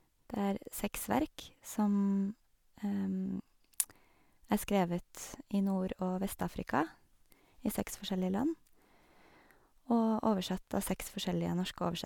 Det er seks verk som er skrevet i Nord- og Vest-Afrika i seks forskjellige land og oversatt av seks forskjellige norske oversettere.